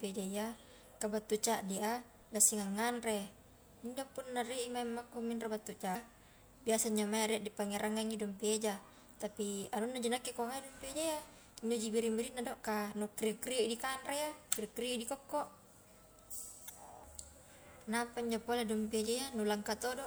eja iyaka battu caddi a gassinga nganre. injo punna rie i mai ammakku minro battu jaga, biasa injo mange rie dipangerangangi dumpi eja, tapi anunnaji nakke kungai dump eja iya injoji biring-biringnaji do ka nu kriuk-kriuk i dikanre iya, kriuk-kriuk i dikokko, nampa injo pole dumpi eja iya nu langkatodo